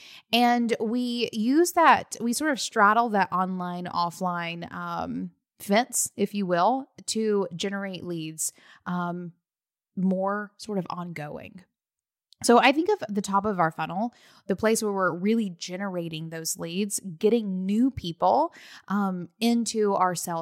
And we use that, we sort of straddle that online, offline um, fence, if you will, to generate leads um, more sort of ongoing. So I think of the top of our funnel, the place where we're really generating those leads, getting new people um, into our sales